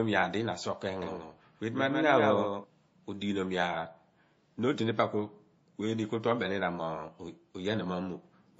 nom egey iyaar di kengo nyina sour iduonkuilo, naa pham ikpoki phi pe phọ, moony a mem kotueni obeni nyi na mo